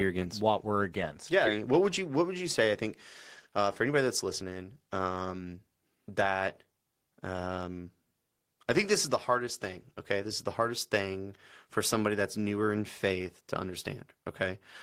you're against, what we're against. Yeah, agree. What would you What would you say? I think uh, for anybody that's listening, um, that um, I think this is the hardest thing. Okay, this is the hardest thing for somebody that's newer in faith to understand. Okay,